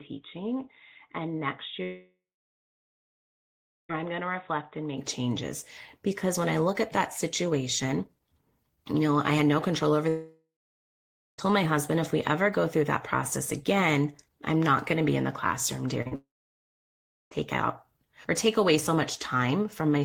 teaching, and next year I'm going to reflect and make changes. Because when I look at that situation, you know, I had no control over told my husband if we ever go through that process again, I'm not going to be in the classroom during take out or take away so much time from my